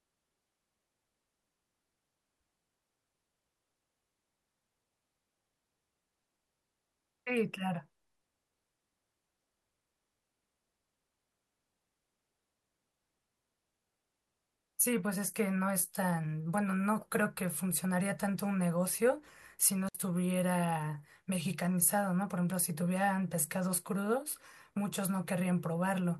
Sí, claro. Sí, pues es que no es tan, bueno, no creo que funcionaría tanto un negocio si no estuviera mexicanizado, ¿no? Por ejemplo, si tuvieran pescados crudos, muchos no querrían probarlo.